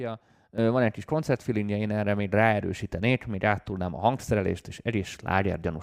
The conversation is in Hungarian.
Van egy kis koncertfilingje, én erre még ráerősítenék, még áttúrnám a hangszerelést, és is lágyergyanús